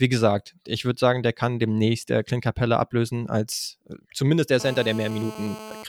wie gesagt, ich würde sagen, der kann demnächst äh, Clint Capella ablösen als äh, zumindest der Center, der mehr Minuten